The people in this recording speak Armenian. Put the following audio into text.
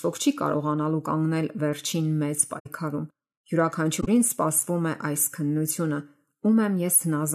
ոք չի կարողանալու կանգնել վերջին մեծ պայքարում։ Յուրաքանչյուրին սպասվում է այս քննությունը՝ ում եմ ես